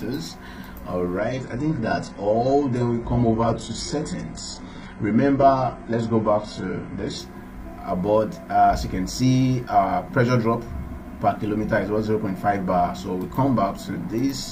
all right i think that's all then we come over to settings remember let's go back to this about uh, as you can see uh, pressure drop per kilometer is 0.5 bar so we come back to this